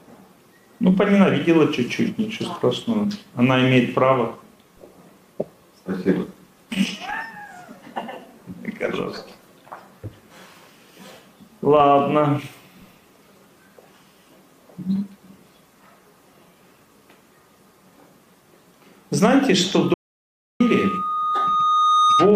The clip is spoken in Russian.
Ну, поненавидела чуть-чуть, ничего страшного. Она имеет право. Спасибо. Пожалуйста. Ладно. Знаете, что в мире Бог